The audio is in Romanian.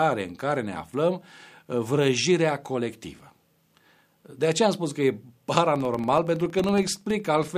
în care ne aflăm uh, vrăjirea colectivă. De aceea am spus că e paranormal, pentru că nu explic altfel